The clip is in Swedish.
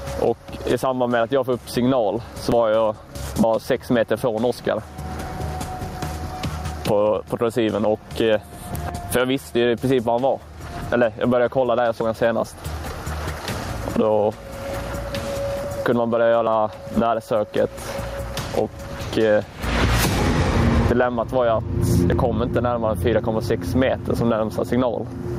Och i samband med att jag får upp signal så var jag bara sex meter från Oskar. På, på receiven och eh, för jag visste ju i princip var han var. Eller jag började kolla där jag såg den senast. Och då kunde man börja göra närsöket. Och eh, dilemmat var ju att jag kom inte närmare 4,6 meter som närmsta signal.